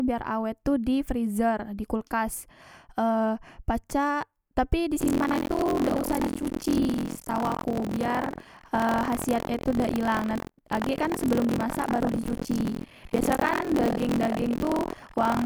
biar awet tu freezer di kulkas e pacak tapi disimpan e tu dak usah di cuci setau aku biar khasiat e tu dak ilang nah agek kan sebelom di masak baru di cuci biasoe kan dageng dageng tu wang